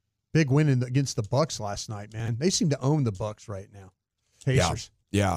Big win against the Bucks last night, man. They seem to own the Bucks right now. Pacers. Yeah. Yeah,